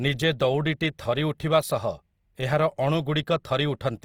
ନିଜେ ଦଉଡ଼ିଟି ଥରି ଉଠିବା ସହ ଏହାର ଅଣୁଗୁଡ଼ିକ ଥରି ଉଠନ୍ତି ।